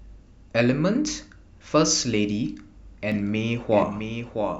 Element First Lady and Mei Hua